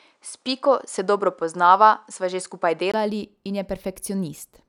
S Piko se dobro poznava, sva že skupaj delali in je perfekcionist.